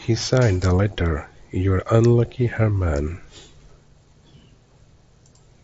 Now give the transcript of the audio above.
He signed the letter 'your unlucky Hermann'.